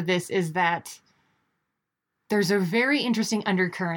of this is that there's a very interesting undercurrent,